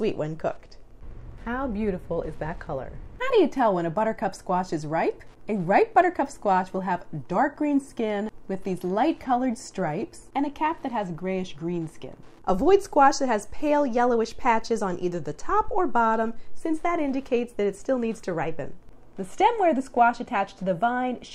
sweet when cooked. How beautiful is that color? How do you tell when a buttercup squash is ripe? A ripe buttercup squash will have dark green skin with these light colored stripes and a cap that has grayish green skin. Avoid squash that has pale yellowish patches on either the top or bottom since that indicates that it still needs to ripen. The stem where the squash attached to the vine